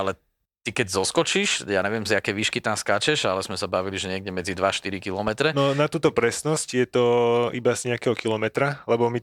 ale ty keď zoskočíš, ja neviem z aké výšky tam skáčeš, ale sme sa bavili, že niekde medzi 2-4 kilometre. No na túto presnosť je to iba z nejakého kilometra, lebo my